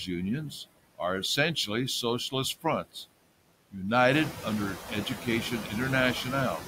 unions are essentially socialist fronts united under Education International,